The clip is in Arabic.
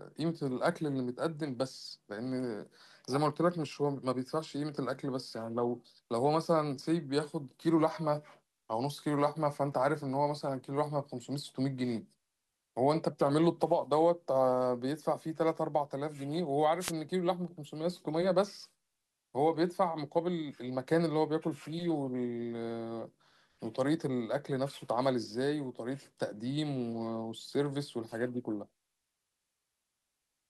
قيمه الاكل اللي متقدم بس لان زي ما قلت لك مش هو ما بيدفعش قيمه الاكل بس يعني لو لو هو مثلا سيب بياخد كيلو لحمه او نص كيلو لحمه فانت عارف ان هو مثلا كيلو لحمه ب 500 600 جنيه هو انت بتعمل له الطبق دوت آه، بيدفع فيه 3 4000 جنيه وهو عارف ان كيلو لحمه ب 500 600 بس هو بيدفع مقابل المكان اللي هو بياكل فيه وال... وطريقة الأكل نفسه اتعمل إزاي وطريقة التقديم و- والسيرفيس والحاجات دي كلها